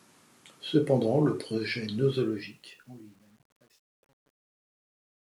Cependant, le projet nosologique en lui-même reste controversé.